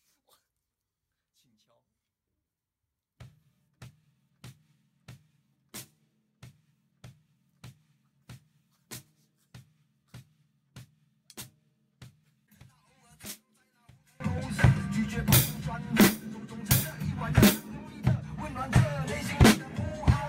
请敲。